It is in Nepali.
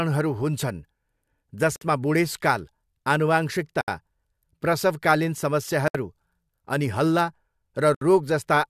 कारणहरू हुन्छन्, जसमा बुढेसकाल, आनुवंशिकता, प्रसवकालीन समस्याहरू अनि हल्ला र रोग जस्ता